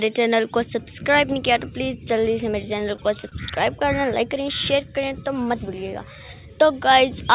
मेरे चैनल को सब्सक्राइब नहीं किया तो प्लीज़ जल्दी से मेरे चैनल को सब्सक्राइब करना लाइक करें शेयर करें तो मत भूलिएगा तो गाइस